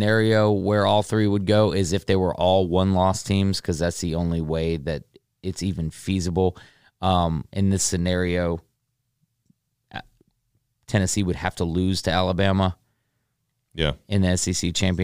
scenario where all three would go is if they were all one-loss teams because that's the only way that it's even feasible. Um, in this scenario, uh, Tennessee would have to lose to Alabama yeah. in the SEC championship